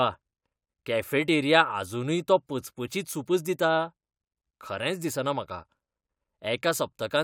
Cafeteria आजुनूय तो पचपचीत सूपच दिता? खरेंच दिसना म्हाका. एका सप्तकांत